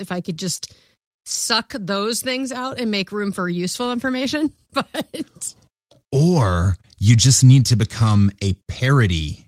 if I could just suck those things out and make room for useful information. But or you just need to become a parody